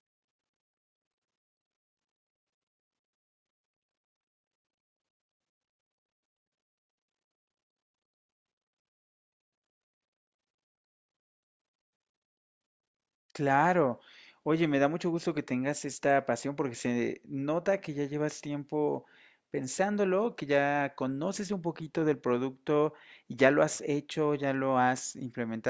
Claro. Oye, me da mucho gusto que tengas esta pasión porque se nota que ya llevas tiempo pensándolo, que ya conoces un poquito del producto y ya lo has hecho, ya lo has implementado,